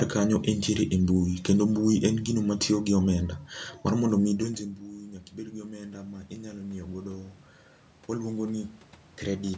kanyo entire e mbui kendo mbui en gino matiyo gi omenda. Mar mondo mi idonj e mbui nyaki ibed gi omenda ma inyalo nyiew godo, waluongo ni kredit